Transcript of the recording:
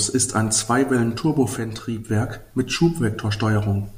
ist ein Zweiwellen-Turbofan-Triebwerk mit Schubvektorsteuerung.